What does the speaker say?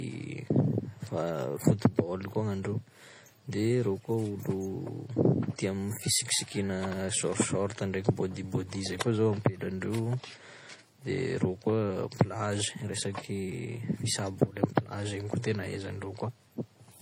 fa- foot-ball koa gn'andreo, de reo koa olo tia m- fisikisikina shor-short ndraiky bôdy-bôdy zay koa zao ampelandreo, de reo koa plage, resaky fisaboly am' plage egny koa tena ahaiza andreo koa.